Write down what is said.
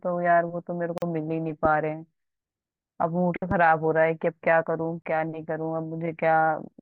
तो यार वो तो मेरे को मिल ही नहीं पा रहे हैं अब मूड खराब हो रहा है कि अब क्या करूं क्या नहीं करूं अब मुझे क्या